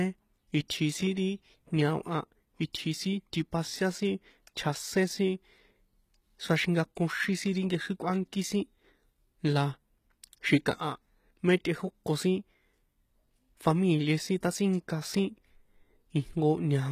itji sin ri ñao a itji sin tjipasián sin chjasén sin xraxinkakoxín sin ri nkexrín kꞌuánki sin la xi̱kaha mé tꞌejóko sin famílié sin tꞌatsínka sin ijnko ñao